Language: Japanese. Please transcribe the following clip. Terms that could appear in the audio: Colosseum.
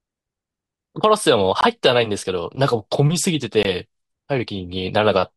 コロッセオも入ってはないんですけど、なんかもう混みすぎてて、入る気にならなかっ